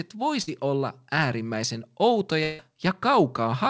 voisi olla äärimmäisen outoja ja kaukaa